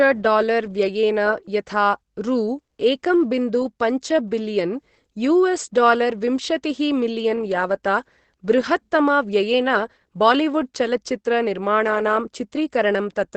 dollar व्ययेन यथा रू एकं बिन्दु पञ्च बिलियन् यु.एस्.डालर् विंशतिः मिलियन् यावता बृहत्तम व्ययेन, बालिवुड् चलच्चित्र निर्माणानां चित्रीकरणं तत्र